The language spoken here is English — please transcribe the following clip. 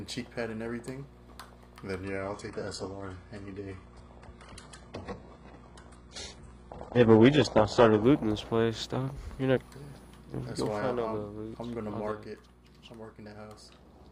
cheek pad and everything, then yeah, I'll take the SLR any day. Yeah, but we just now started looting this place, dog. You're not. You're That's why I'm, I'm, gonna mark it. I'm marking the house.